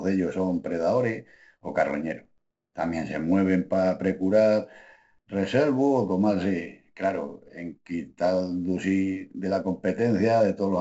d'ellus son predaoris o carroñerus. Tamién se muevin pa precural reselvu o tomal-si, craru, en quitandu-si dela competencia de tolos